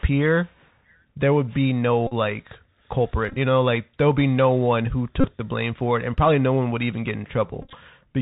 disappear, there would be no like culprit. You know, like there'll be no one who took the blame for it, and probably no one would even get in trouble